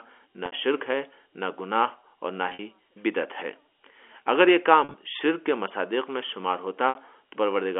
نہ شرک ہے نہ گناہ اور نہ ہی بدت ہے اگر یہ کام شرک کے مصادق میں شمار ہوتا تو پروردگار